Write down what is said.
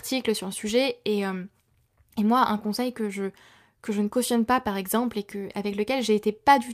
d'articles sur le sujet. Et, moi, un conseil que je, que je ne cautionne pas par exemple et que, avec lequel j'ai été pas du